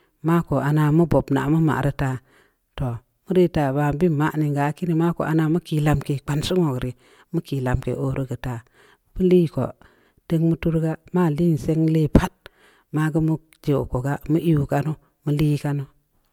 mako anaa mu bob naa mu maa rii taa, toh mu rii taa baan bin manen geu aah kiin, mako anaa, mu kii lamke kpansii wogu rii, mu lii ko, deung mu turuu gaa, maa liin seng leh pat, maa geu mu jeuw ko gaa, mu iiuw kanu, mu liuw kanu,